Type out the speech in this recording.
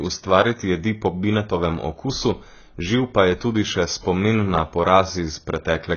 ustvariti jedi po Binetovem okusu, živ pa je tudi še spomin na poraz iz preteklega